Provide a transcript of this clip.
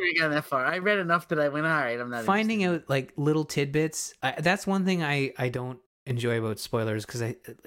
haven't gone that far. I read enough that I went, all right, I'm not finding out like little tidbits. I, that's one thing I I don't enjoy about spoilers because I